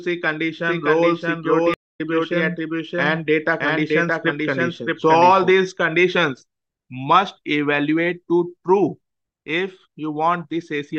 see condition role security attribution and data condition script condition so all these conditions must evaluate to true if you want this acl